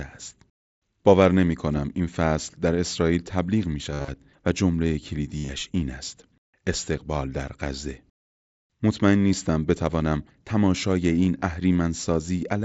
است. باور نمی کنم این فصل در اسرائیل تبلیغ می شود و جمله کلیدیش این است. استقبال در غزه. مطمئن نیستم بتوانم تماشای این اهریمن سازی